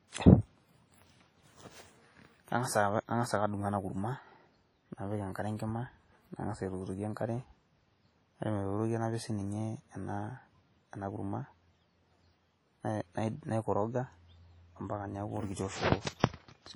angas ake adumu ena kurma napik enkare enkima, nangas aitokitokie enkare, napik sii ninye ena kurma. naikoroga mpaaka neeku orkiti oshoro